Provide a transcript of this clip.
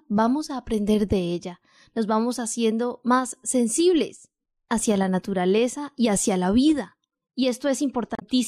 vamos a aprender de ella, nos vamos haciendo más sensibles hacia la naturaleza y hacia la vida. Y esto es importantísimo,